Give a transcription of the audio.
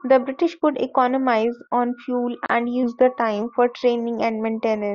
The British could economise on fuel and use the time for training and maintenance.